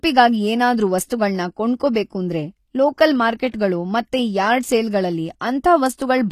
ನೆನ್ಪಿಗಾಗ್ ಏನಾದ್ರೂ ವಸ್ತುಗಳ್ನ ಕೊಂಡ್ಕೊಬೇಕೂಂದ್ರೆ ಲೋಕಲ್ ಮಾರ್ಕೆಟ್ಗಳು ಮತ್ತೆ ಯಾರ್ಡ್ ಸೇಲ್ಗಳಲ್ಲಿ ಅಂಥ ವಸ್ತುಗಳ್‌